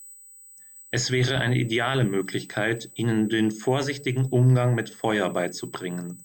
Es wäre eine ideale Möglichkeit, ihnen den vorsichtigen Umgang mit Feuer beizubringen.